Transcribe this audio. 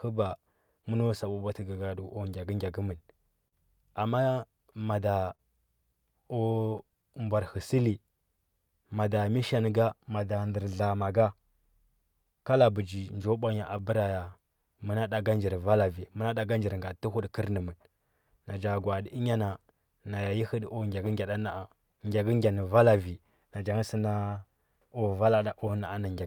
həba məno sa bwabwatu gagada ku gyakə gyakə mən amma ya mada ku bwar hərli mada mission nga maɗo ndar dla. a ma ka kala bəji njo bwanya abəra məna nda ka njir vala vi məna nda ka njir ngatə tuhuddu kərnəmən nacha gala. ati ənya na naya ayi htə ku gyakə gyada na. a gyakəgya nə vala vi na cha ngə səna kwa ku na. a na